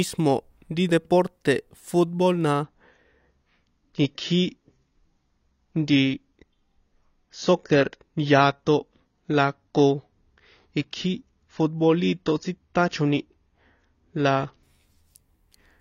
mismo ri deporte futbol na ikji nti suquer yato al ko ikjí futbolito tsítachoni la